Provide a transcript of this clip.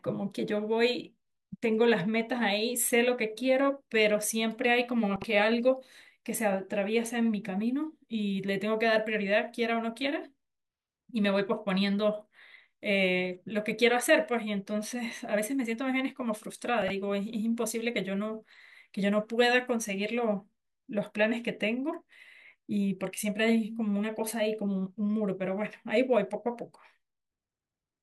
como que yo voy, tengo las metas ahí, sé lo que quiero, pero siempre hay como que algo que se atraviesa en mi camino y le tengo que dar prioridad, quiera o no quiera y me voy posponiendo eh, lo que quiero hacer, pues, y entonces a veces me siento más bien es como frustrada, digo, es, es imposible que yo no, que yo no pueda conseguir lo- los planes que tengo, y porque siempre hay como una cosa ahí, como un, un muro, pero bueno, ahí voy poco a poco.